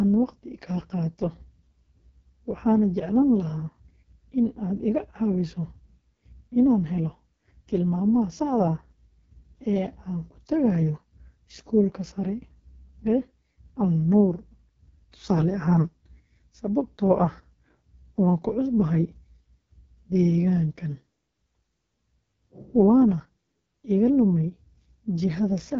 aan waqti kaa qaato, waxaan jeclaan lahaa in aad iga caawiso inaan helo tilmaamaha saxda ah ee aan ku tagayo iskuulka sare ee Al-Nuur, sababtoo ah waan ku cusubahay deegaankaan waana iga lumay jihada